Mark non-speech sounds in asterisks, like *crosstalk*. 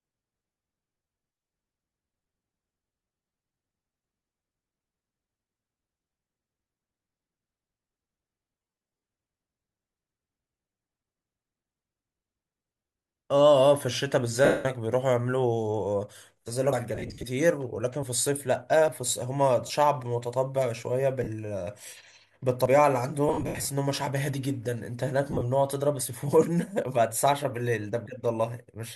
اه اه في الشتاء بالذات هناك بيروحوا يعملوا تزلج على الجليد كتير ولكن في الصيف لأ في الص... هما شعب متطبع شوية بال... بالطبيعة اللي عندهم بحس ان هما شعب هادي جدا انت هناك ممنوع تضرب السيفون *laughs* بعد الساعة 10 بالليل ده بجد والله مش